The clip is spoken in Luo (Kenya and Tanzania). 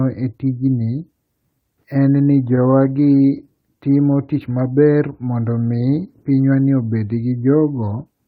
e tijni en ni jowagi timo tich maber mondo omi pinywani obedgi jogo